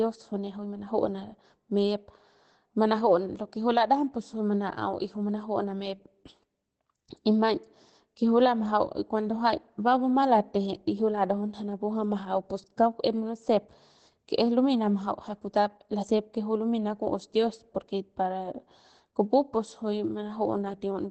dios juy manaju namep lo que juy larajam juy mana'au y juy manaju manamep y maiñ que juy lamajau que cuando va bumang latejet y jui larajaun napu ja majau pus kauk es munusep que es lumey namajau ja kutap lasep que es lumey naku'us dios porque para kupu pus juy manaju natiun